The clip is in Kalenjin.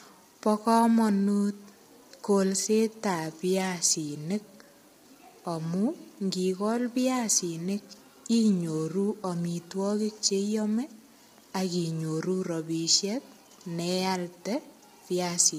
Bo kamanut kolsetab piasinik amu ngigol piasinik inyoru amitwogik che iyame ak inyoru ropisiek nealde piasini